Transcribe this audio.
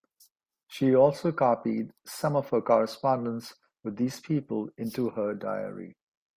She also copied some of her correspondence with these people into her diary.